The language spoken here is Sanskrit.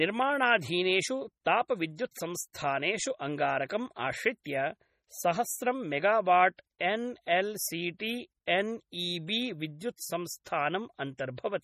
निर्माणाधीनेषु तापविद्युत्संस्थानेषु अङ्गारकम् आश्रित्य सहस्रं megawatt N L C T N E B विद्युत्संस्थानम् अन्तर्भवति।